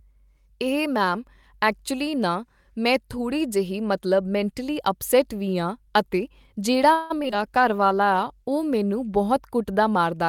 ਇਹ ma'am, actually ਨਾ ਮੈਂ ਥੋੜ੍ਹੀ ਜਿਹੀ ਮਤਲਬ ਮੈਂਟਲੀ ਅਪਸੈੱਟ ਵੀ ਆਂ ਅਤੇ ਜਿਹੜਾ ਮੇਰਾ ਘਰਵਾਲਾ ਆ ਉਹ ਮੈਨੂੰ ਬਹੁਤ ਕੁੱਟਦਾ ਮਾਰਦਾ